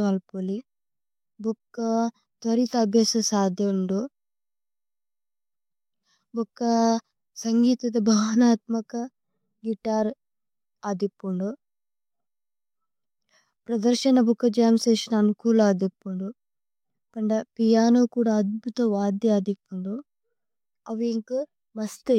മല്പോലി ഭുക്ക ഥോരി തഭേസ സാധേ ഉന്ദു। ഭുക്ക സന്ഗിത ദേ ഭവനത്മക ഗിതര്। അദിപ്പുനു പ്രദര്സന ബുക്ക। ജമ് സേസ്ന അന്കുല അദിപ്പുനു പന്ദ പിയനോ കുദ। അദ്ബുത വദ്ദി അദിപ്പുനു। അവിന്കു മസ്തു